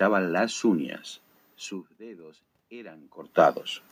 las uñas, sus dedos era cortados.